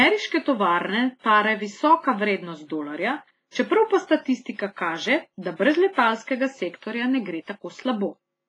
Ameriške tovarne tare visoka vrednost dolarja, čeprav pa statistika kaže, da brez letalskega sektorja ne gre tako slabo.